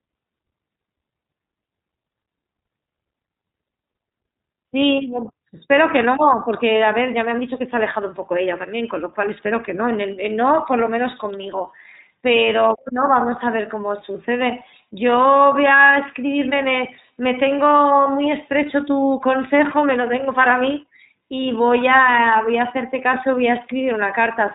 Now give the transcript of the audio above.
Sí, bueno, espero que no, porque a ver, ya me han dicho que se ha alejado un poco ella también, con lo cual espero que no, en el- en- no por lo menos conmigo. Pero no, vamos a ver cómo sucede. Yo voy a escribirme, me, me tengo muy estrecho tu consejo, me lo tengo para mí y voy a, voy a hacerte caso, voy a escribir una carta.